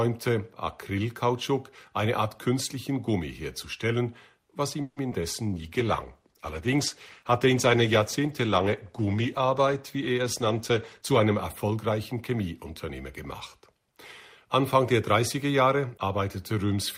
träumte, Acrylkautschuk, eine Art künstlichen Gummi herzustellen, was ihm indessen nie gelang. Allerdings hatte ihn seine jahrzehntelange Gummiarbeit, wie er es nannte, zu einem erfolgreichen Chemieunternehmer gemacht. Anfang der 30er Jahre arbeitete Röhms